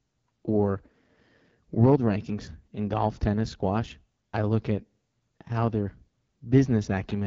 or world rankings in golf, tennis, squash. I look at how their business acumen